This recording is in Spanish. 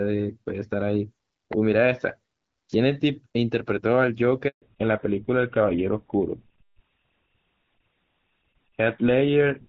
puede, puede estar ahí. Uh, mira esta. ¿Quién enti- interpretó al Joker en la película El Caballero Oscuro? ¿Heath Ledger,